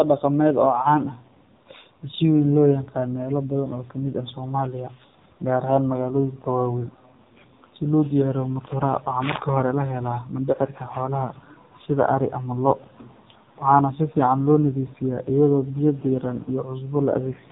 dhaqameed caan ah oo si weyn looga yaqaan meelo badan oo ka mid ah Soomaaliya, gaar ahaan magaalooyinka waaweyn. Si loo diyaariyo muutura, waxaa marka hore la helaa mindhicirka xoolaha sida ari ama lo’, waxaana si fiican loo nadiifiyaa iyadoo biyo diirran iyo cusbo la adeegsanayo